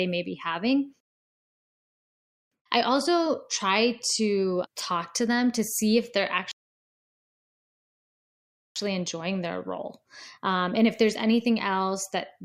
they may be having I also try to talk to them to see if they're actually enjoying their role. Um, and if there's anything else that